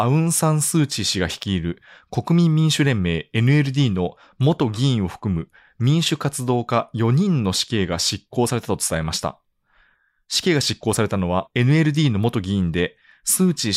アウン・サン・スー・チー氏が率いる国民民主連盟 NLD の元議員を含む民主活動家4人の死刑が執行されたと伝えました。死刑が執行されたのは NLD の元議員で、スー・チー